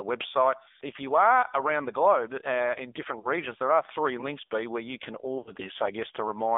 the website. If you are around the globe uh, in different regions, there are three links, B, where you can order this, I guess, to remind